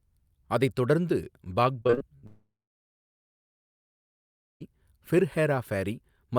அதைத் தொடர்ந்து பாக்பன், ஃபிர் ஹேரா ஃபேரி